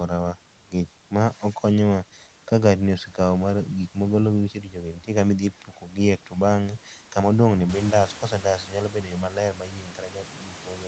wa nikech ma okonyowa ka gari ni osekawo gik mogolo marichoricho gi nitie kama idhi ipuko gi e to bang'e kama odong' ni be indaso ma gik moko nyalo